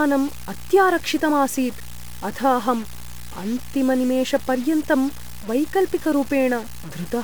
अत्यारक्षितम् आसीत्, अथ अहम् अन्तिमनिमेषपर्यन्तं वैकल्पिकरूपेण धृतः